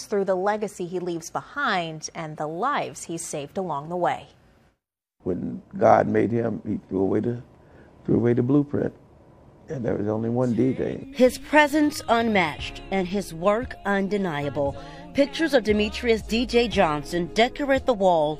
through the legacy he leaves behind and the lives he saved along the way. When God made him, he threw away the, threw away the blueprint. And there was only one DJ. His presence unmatched and his work undeniable. Pictures of Demetrious D.J. Johnson decorate the wall